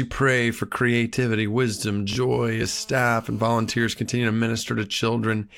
you pray for creativity, wisdom, joy as staff and volunteers continue to minister to children